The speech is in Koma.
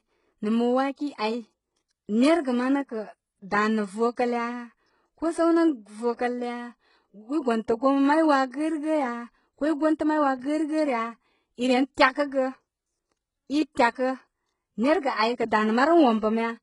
nə' mo waaki ai, nergə manə' kə danə vokəl ya ko səw nə' vokəl tə ya i gontəgon may waa gərigə' ko i gontə may waa gərigə' rəya i ren tyakəgə, i tyako nergə ai səw nə' marəm wombəm ya